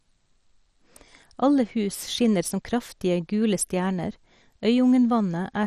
Alle hus skinner som kraftige, gule stjerner, Øyungen-vannet